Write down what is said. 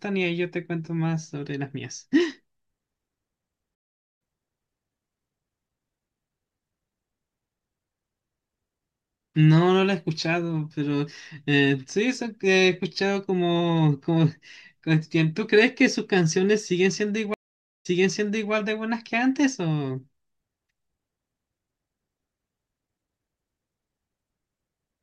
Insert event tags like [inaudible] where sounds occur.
y ahí yo te cuento más sobre las mías. [laughs] No, no la he escuchado, pero eh, sí, eso que he escuchado como, como, como- ¿tú crees que sus canciones siguen siendo igual de buenas que antes o...?